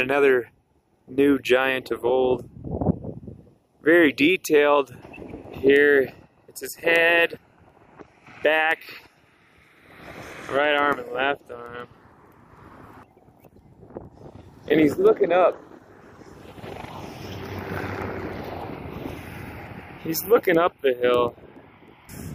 another new giant of old. Very detailed here. It's his head, back, right arm and left arm. And he's looking up. He's looking up the hill.